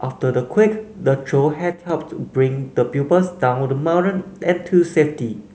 after the quake the trio had helped bring the pupils down the mountain and to safety